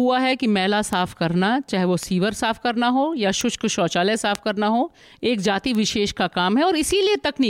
हुआ है कि मैला साफ करना चाहे वो सीवर साफ करना हो या शुष्क शौचालय साफ करना हो एक जाति विशेष का काम है और इसीलिए तकनीक